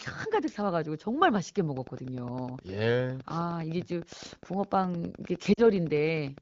한가득 사와가지고 정말 맛있게 먹었거든요. 예. 아 이게 좀 붕어빵 이게 계절인데